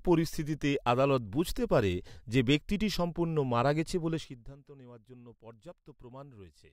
পরিস্থিতিতে, আদালত বুঝতে পারে যে, ব্যক্তিটি সম্ভবত মারা গেছে ব’লে সিদ্ধান্ত নেওয়ার জন্য পর্যাপ্ত প্রমাণ রয়েছে।